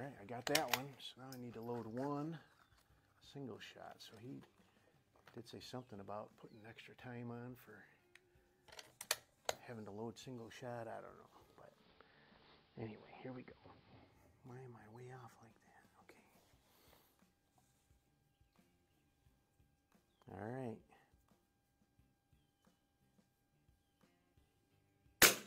right, I got that one. So now I need to load one single shot. So he did say something about putting extra time on for having to load single shot. I don't know. But anyway, here we go. Why am I way off like that? All right.